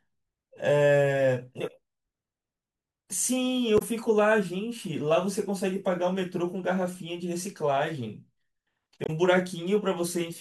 é, Sim, eu fico lá, gente. Lá você consegue pagar o metrô com garrafinha de reciclagem. Tem um buraquinho para você